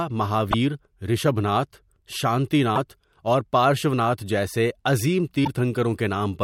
مہاویر، رشبھ ناتھ، شانتی ناتھ اور پارشوناتھ جیسے عظیم تیرتھنکروں کے نام